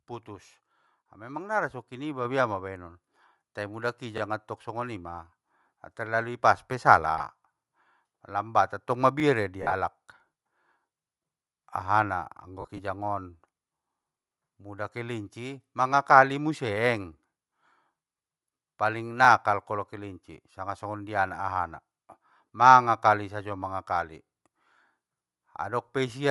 putus!. Memang ngga narasoki niba bia ma baenon, te mula kijang attong songonima, terlalu ipas pe sala, lambat atong mabiar ia ialak, ahana anggo kijang on. Mula kelinci mangakali museng, paling nakal kolo kelinci sanga songondiana ahana, mangakali sajo mangakali! Adong pe sia